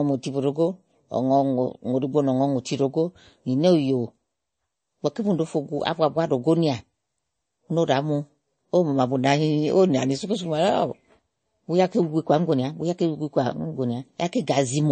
ɔ̀ŋɔmòti bù ɖòo gó, ùŋò ɖíigbo nɔ̀ŋɔŋòti ɖòo gó nì nóòyò ígbɔké búni ɖòó fo gu ábua búá ɖòo gónìà úni ówo ɖàá mu. ówò mò màaké bu nàá nyi ówo nyì ani súkú súkú mò ani ówò buya ígbɔké bu gu iku àámi ɖòo gònìà bu yá ígbɔké bu gu iku àámi gonìàá ígbɔké ègà zìi